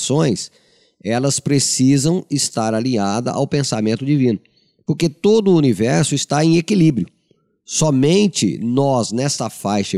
criações, elas precisam estar alinhadas ao pensamento divino, porque todo o universo está em equilíbrio. Somente nós, nessa faixa